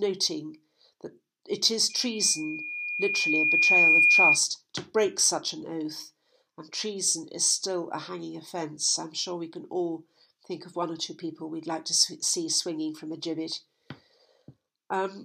noting that it is treason, literally a betrayal of trust, to break such an oath, and treason is still a hanging offence. I'm sure we can all think of one or two people we'd like to see swinging from a gibbet. Um,